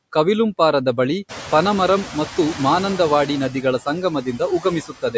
ಕವಿಲುಂಪಾರದ ಬಳಿ ಪನಮರಮ್ ಮತ್ತು ಮಾನಂದವಾಡಿ ನದಿಗಳ ಸಂಗಮದಿಂದ ಉಗಮಿಸುತ್ತದೆ.